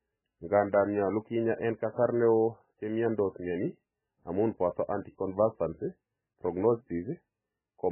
Ngandan nyolu kinya en kasar neo chemiondos mioni amun poto anticonvulsants, prognosis Ko